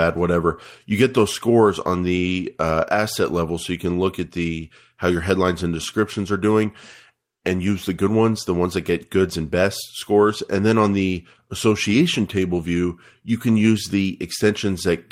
bad, whatever. You get those scores on the uh, asset level, so you can look at the how your headlines and descriptions are doing, and use the good ones, the ones that get goods and best scores. And then on the association table view, you can use the extensions that